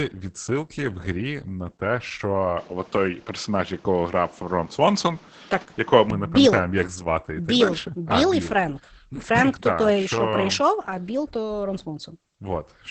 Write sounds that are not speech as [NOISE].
відсилки в грі на те, що от той персонаж, якого грав Рон Свонсон, так. якого ми не пам'ятаємо, як звати, і так Біл. далі. Біл, а, Біл і Френк. Ну, Френк [LAUGHS] то той, що... що прийшов, а Біл то Рон Свонсон. От,